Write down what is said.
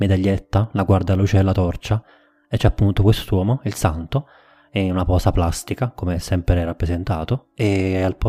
medaglietta, la guarda luce e la torcia, e c'è appunto quest'uomo, il santo, in una posa plastica, come sempre è rappresentato, e al